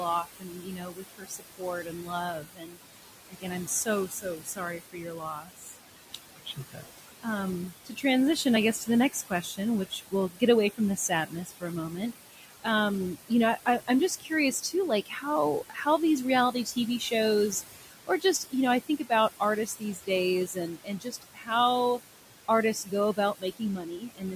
off and, you know, with her support and love. And again, I'm so, so sorry for your loss. I appreciate that um, to transition, I guess, to the next question, which will get away from the sadness for a moment. Um, you know, I, am just curious too, like how how these reality TV shows, or just you know, I think about artists these days, and and just how artists go about making money in